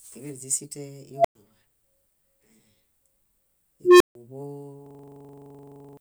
tíriźisitee yunoḃa, yáxuḃoo,